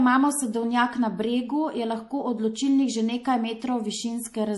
imamo sadovnjak na bregu, je lahko odločilnih že nekaj metrov višinske